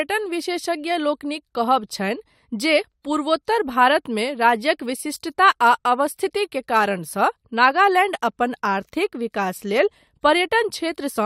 पर्यटन विशेषज्ञलोकनिक कहब छनि जे पूर्वोत्तर भारतमे राज्यक विशिष्टता आ अवस्थिति के कारणसँ नागालैण्ड अपन आर्थिक विकास लेल पर्यटन क्षेत्रसँ